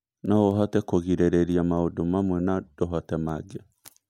No ũhote kũgirĩrĩria maũndũ mamwe na ndũhote mangĩ.